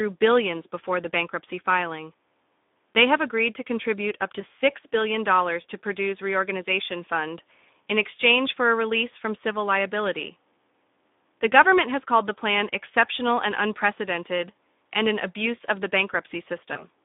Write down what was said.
billions before the bankruptcy filing. They have agreed to contribute up to $6 billion to Purdue's reorganization fund in exchange for a release from civil liability. The government has called the plan exceptional and unprecedented, and an abuse of the bankruptcy system.